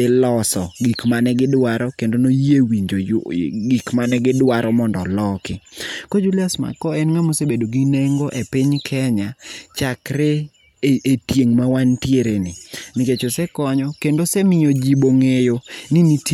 loso gik mane gidwaro kendo noyie winjo ywa gik mane gidwaro mondo oloki. Koro julius makao en ngama osebedo gi nengo e piny kenya chakre e e tieng' ma wantiere ni ,nikech osekonyo nikech osemiyo jii bong'eyo ni ntie